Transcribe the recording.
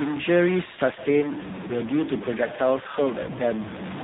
injuries sustained were due to projectiles hurled at them